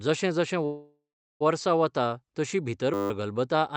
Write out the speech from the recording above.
जशें जशें वर्सा वता तशी भितर प्रगलभता